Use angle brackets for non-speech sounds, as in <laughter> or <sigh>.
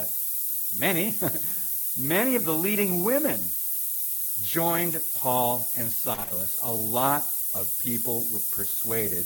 Many, <laughs> many of the leading women joined Paul and Silas. A lot of people were persuaded.